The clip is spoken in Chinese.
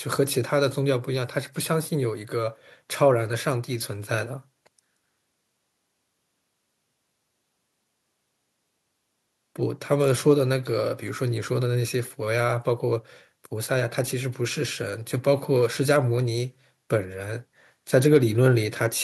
就和其他的宗教不一样，他是不相信有一个超然的上帝存在的。不，他们说的那个，比如说你说的那些佛呀，包括菩萨呀，他其实不是神，就包括释迦牟尼本人，在这个理论里，他其